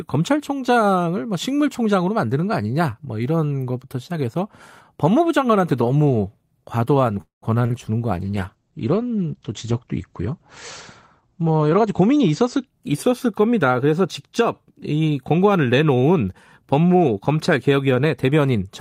검찰총장을 뭐 식물총장으로 만드는 거 아니냐, 뭐 이런 것부터 시작해서 법무부 장관한테 너무 과도한 권한을 주는 거 아니냐, 이런 또 지적도 있고요. 뭐 여러 가지 고민이 있었을, 있었을 겁니다. 그래서 직접 이 권고안을 내놓은 법무 검찰개혁위원회 대변인